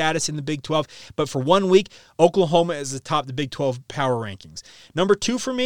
status in the Big 12. But for one week, Oklahoma is the top the Big 12 power rankings. Number two for me,